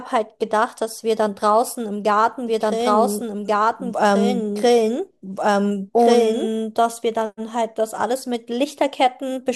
habe halt gedacht, dass wir dann draußen im Garten grillen, ähm, grillen und dass wir dann halt das alles mit Lichterketten